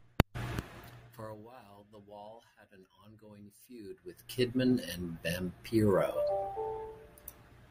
For a while The Wall had an ongoing feud with Kidman and Vampiro.